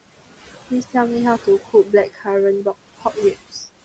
Please Tell Me How to Cook Blackcurrant Pork Ribs